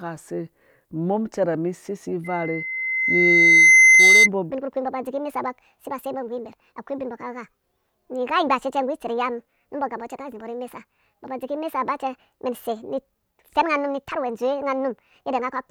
gha use mum cɛrɛr mum sei si varhe nu korhe ubi kpurkpii mbo ba daaaaazeki imesa ba si ba sei mbo ngu imerh akwai ubin mbɔ ka gha nu gha gbashe cɛ nggu itserh iyamum nu mbɔ gambɔ cɛ kazi mbɔ rhi mesa mbɔ ba ba dzeki mesa ba cɛ ka zi mbɔ rhi mesa mbɔ ba dzeki mesa ba cɛ mɛn sei ni fɛn nga num nu terh uwe dzowe nga num yadda nga